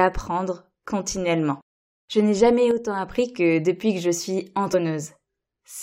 apprendre continuellement. Je n'ai jamais autant appris que depuis que je suis entrepreneuse.